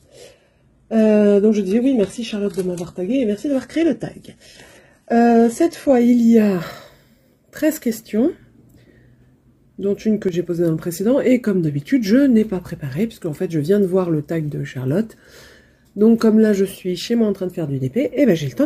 Euh, donc je disais oui, merci Charlotte de m'avoir tagué et merci d'avoir créé le tag. Euh, cette fois, il y a 13 questions, dont une que j'ai posée dans le précédent, et comme d'habitude, je n'ai pas préparé, puisque en fait, je viens de voir le tag de Charlotte. Donc comme là, je suis chez moi en train de faire du DP, et eh ben j'ai le temps